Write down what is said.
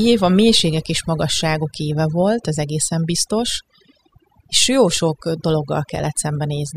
év a mélységek és magasságok éve volt, ez egészen biztos, és jó sok dologgal kellett szembenézni.